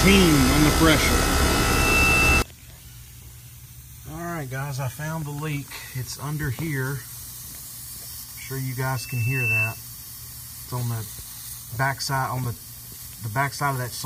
on the pressure. Alright guys, I found the leak. It's under here. I'm sure you guys can hear that. It's on the backside on the the backside of that